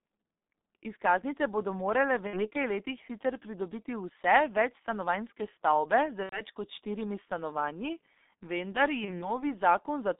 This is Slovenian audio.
Izkaznice bodo morale nekaj letih sicer pridobiti vse večstanovanjske stavbe z več kot štirimi stanovanji, vendar jim novi zakon za